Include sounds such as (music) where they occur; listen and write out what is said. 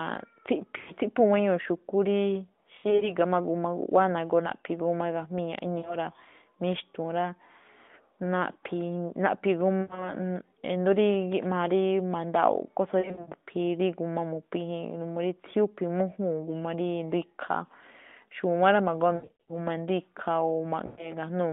tsiꞌphii̱ guéño, tsiꞌphuu̱n guéño xu̱kú rí xí ríga̱ máꞌ g (hesitation) a guꞌwáá nagoo naꞌphi̱i̱ g (hesitation) a gajmii̱ ya̱ñii̱. Óra̱, mixtu̱u̱n rá, na̱ꞌphi̱i̱, na̱ꞌphi̱i̱ g i̱ndo̱ó rí gíꞌmaa rí ma̱nda̱wo̱o̱, kósa̱ rí mu̱phi̱i̱ rí g (hesitation) a rí mu̱phi̱i̱ n (hesitation) uu rí tsiyuu gúphi̱i̱ jii̱n, n (hesitation) uu rí tsíñúu̱ gúphi̱i̱ mújúu̱n g (hesitation) a rí i̱ndo̱ó ikhaa. Xu̱wán rá magoo mi̱khui̱i̱ g (hesitation) a i̱ndo̱ó ikhaa o ma̱ꞌgee̱ ma̱ga̱jnúu̱